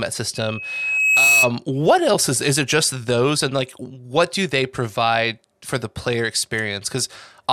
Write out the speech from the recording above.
system um, what else is is it just those and like what do they provide for the player experience because